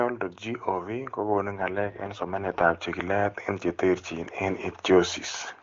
ClinicalTrial.gov kokoonu ngalek en somanetab chikilet en che terchin en ichthyosis.